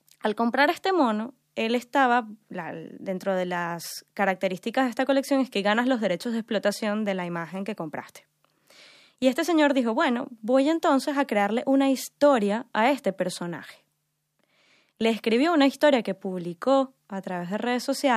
al comprar este mono, él estaba, dentro de las características de esta colección es que ganas los derechos de explotación de la imagen que compraste. Y este señor dijo, bueno, voy entonces a crearle una historia a este personaje. Le escribió una historia que publicó a través de redes